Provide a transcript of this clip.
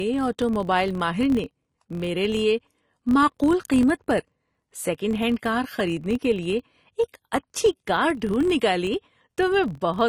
automobile ماہر نے میرے لیے معقول قیمت پر سیکنڈ ہینڈ کار خریدنے کے لیے ایک اچھی کار ڈھونڈ نکالی تو میں بہت